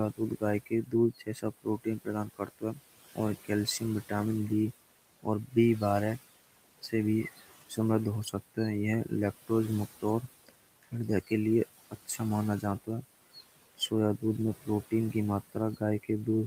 दूध थोड़ा गाय के दूध जैसा प्रोटीन प्रदान करता है। और कैल्शियम विटामिन डी और बी बारह से भी समृद्ध हो सकते हैं। यह लैक्टोज मुक्त और हृदय के लिए अच्छा माना जाता है। सोया दूध में प्रोटीन की मात्रा गाय के दूध